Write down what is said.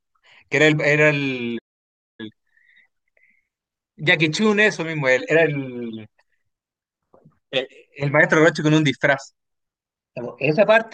que era el, era el, Jackie Chun, eso mismo, él, era el, el, el maestro Roshi con un disfraz. Como Esa parte